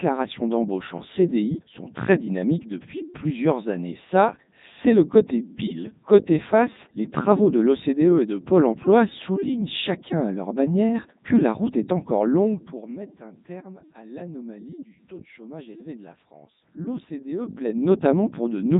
déclarations d'embauche en CDI sont très dynamiques depuis plusieurs années. Ça, c'est le côté pile. Côté face, les travaux de l'OCDE et de Pôle Emploi soulignent chacun à leur bannière que la route est encore longue pour mettre un terme à l'anomalie du taux de chômage élevé de la France. L'OCDE plaide notamment pour de nouvelles